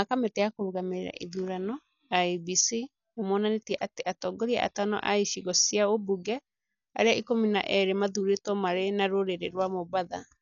ma kamĩtĩ ya kũrũgamĩrĩra ĩthurano (IEBC) nĩ moonanĩtie atĩ atongoria atano a icigo cia ũmbunge a arĩa ĩkũmi na erĩ mathurĩtwo marĩ na rũrĩrĩ rwa Mombatha.